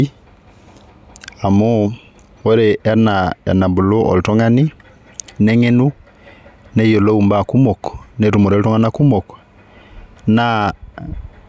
amu ore enaa enabulu oltungani nengenu neyiolou imbaa kumok , netumore iltunganak kumok naa